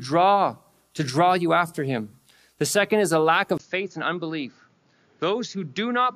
draw, to draw you after Him. The second is a lack of faith and unbelief. Those who do not